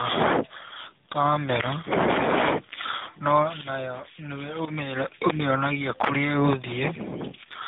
kamera, no na nayo nĩwe ũmĩonagia kũrĩa ĩgũthiĩ